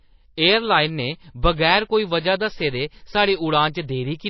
airline ने बगैर कोई वजह दस्से दे साढ़ी उड़ान च देरी